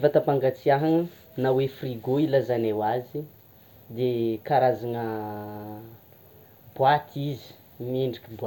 vatam-pangatsiahana na hoe frigo ilazanay azy de karazana boîte izy; miendrika